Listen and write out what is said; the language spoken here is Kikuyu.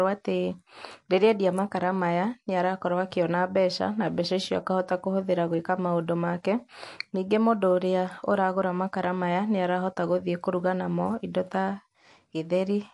atĩ rĩrĩa endia makara maya, nĩ arakorwo akĩona mbeca, na mbeca icio agakorwo akĩhũthĩra gũĩka maũndũ make, ningĩ mũndũ ũrĩa ũragũra makara maya, nĩ arahota gũthiĩ kũruga namo, indo ta gĩtheri,